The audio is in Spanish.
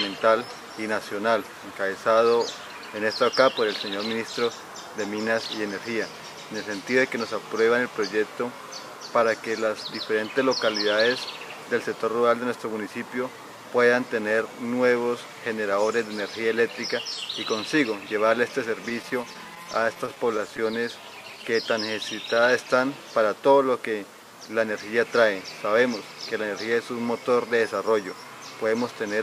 y nacional, encabezado en esta OCA por el señor ministro de Minas y Energía, en el sentido de que nos aprueban el proyecto para que las diferentes localidades del sector rural de nuestro municipio puedan tener nuevos generadores de energía eléctrica y consigo llevarle este servicio a estas poblaciones que tan necesitadas están para todo lo que la energía trae. Sabemos que la energía es un motor de desarrollo. Podemos tener